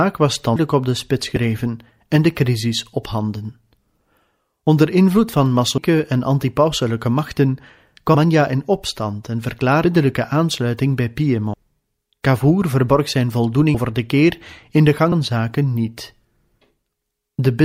was thans duidelijk op de spits gedreven en de crisis op handen. Onder invloed van masonieke en antipauselijke machten kwam Romagna in opstand en verklaarde onmiddellijke aansluiting bij Piemont. Cavour verborg zijn voldoening over de keer in de gang van zaken niet. De